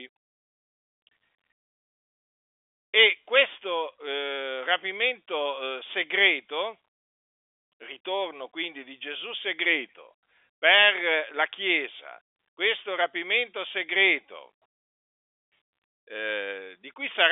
E questo eh, rapimento eh, segreto ritorno quindi di Gesù segreto per la Chiesa, questo rapimento segreto eh, di cui sarà